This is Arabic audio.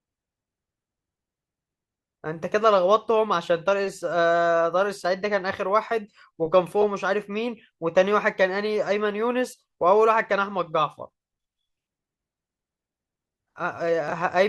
انت كده لخبطتهم عشان طارق س- آه، طارق السعيد ده كان اخر واحد وكان فوق مش عارف مين وتاني واحد كان اني ايمن يونس واول واحد كان احمد جعفر آه، آه،